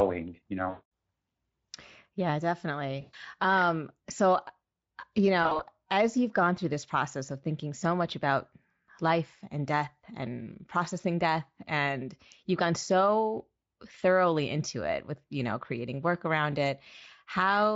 going you know yeah definitely um so you know as you've gone through this process of thinking so much about life and death and processing death. And you've gone so thoroughly into it with, you know, creating work around it. How